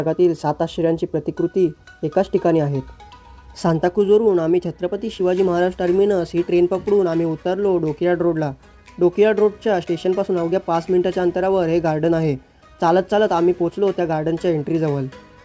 जगातील सात आश्चर्यांची प्रतिकृती एकाच ठिकाणी आहेत सांताक्रूजवरून आम्ही छत्रपती शिवाजी महाराज टर्मिनस ही ट्रेन पकडून आम्ही उतरलो डोकियाड रोडला डोकियाड रोडच्या स्टेशनपासून अवघ्या पाच मिनिटाच्या अंतरावर हे गार्डन आहे चालत चालत आम्ही पोचलो त्या गार्डनच्या एंट्रीजवळ